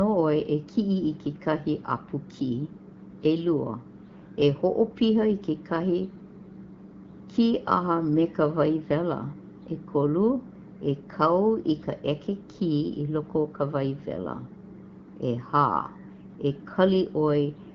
'oe e ki'i i kekahi 'apu kī. 'Elua, e ho'opiha i ke kī'aha me ka wai wela. 'Ekolu, e kau i ka 'eke kī i loko o ka wai wela. 'Ehā, E kali 'oe